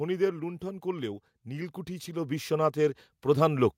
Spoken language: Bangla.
ধনীদের লুন্ঠন করলেও নীলকূঠিই ছিল বিশ্বনাথের প্রধান লক্ষ্য